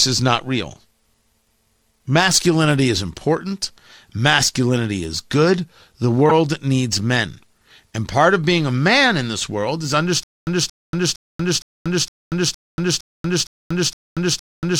is not real. Masculinity is important Masculinity is good. The world needs men. And part of being a man in this world is understanding